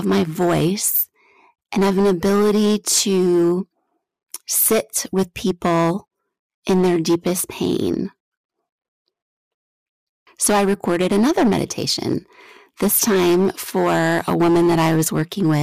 my voice and of an ability to sit with people in their deepest pain. So I recorded another meditation, this time for a woman that I was working with